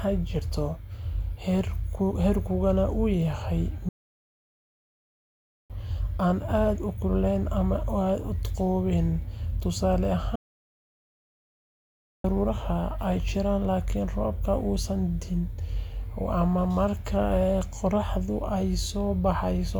ay jirto, heerkulka uu yahay aan aad u kululayn ama u qabowayn. Tusaale ahaan, daruuraha ay jiraan laakiin roobka uusan da’in, ama marka qorraxdu ay soo baxayso